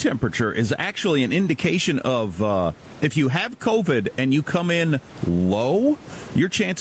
temperature is actually an indication of uh, if you have COVID and you come in low, your chance